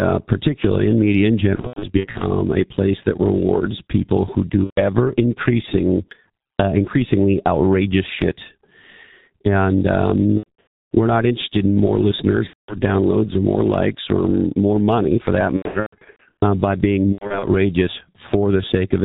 particularly and media in general, has become a place that rewards people who do ever increasing, uh, increasingly outrageous shit and um, we're not interested in more listeners downloads or more likes or more money for that matter uh, by being more outrageous for the sake of